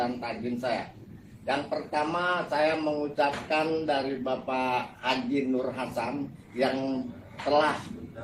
dan tajim saya. Yang pertama saya mengucapkan dari Bapak Haji Nur Hasan yang telah